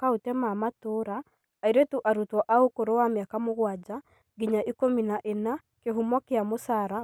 makaũtĩ ma matũũra ; airĩtu arutwo a ũkũrũ wa mĩaka mũgwanja nginya ikũmi na ĩna, kĩhumo kĩa mũcara